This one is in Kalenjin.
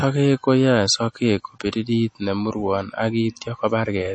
sokek koyoe sokek kobiririt nemurwon ak kityo kobar